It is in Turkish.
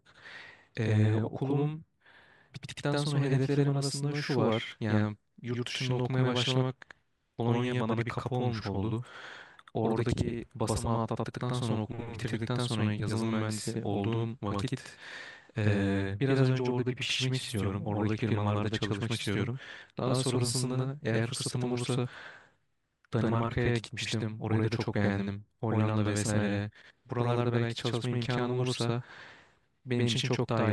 e, okulum Bittikten sonra hedeflerim arasında şu var. Yani yurt dışında okumaya başlamak Polonya bana bir kapı olmuş oldu. Oradaki basamağı atlattıktan sonra okulumu bitirdikten sonra yazılım mühendisi olduğum vakit eee, biraz önce orada bir pişmek istiyorum. Oradaki firmalarda çalışmak istiyorum. Daha sonrasında eğer fırsatım olursa Danimarka'ya gitmiştim. Orayı da çok beğendim. Hollanda vesaire. Buralarda belki çalışma imkanım olursa benim için çok daha iyi